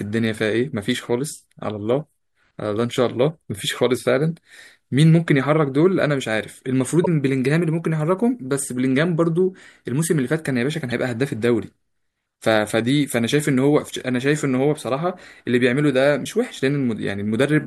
الدنيا فيها ايه مفيش خالص على الله على الله ان شاء الله مفيش خالص فعلا مين ممكن يحرك دول انا مش عارف المفروض ان بلينجهام اللي ممكن يحركهم بس بلينجهام برضو الموسم اللي فات كان يا باشا كان هيبقى هداف الدوري ف... فدي فانا شايف ان هو انا شايف ان هو بصراحه اللي بيعمله ده مش وحش لان المد... يعني المدرب